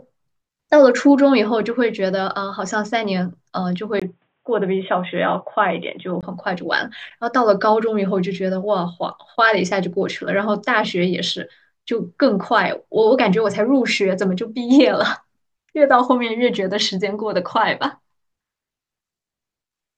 到了初中以后，就会觉得啊、呃好像三年呃就会过得比小学要快一点，就很快就完了。然后到了高中以后，就觉得哇，哗哗的一下就过去了。然后大学也是，就更快。我我感觉我才入学，怎么就毕业了？越到后面越觉得时间过得快吧。